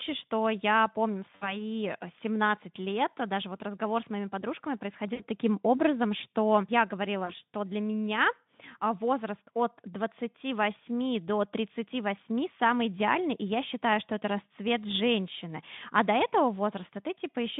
что я помню в свои 17 э, лет, даже вот разговор с моими подружками происходил таким образом, что я говорила, что для меня а возраст от 28 до 38 самый идеальный, и я считаю, что это расцвет женщины. А до этого возраста ты типа еще